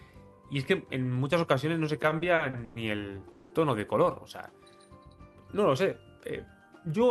y es que en muchas ocasiones no se cambia ni el tono de color, o sea, no lo sé. Eh, yo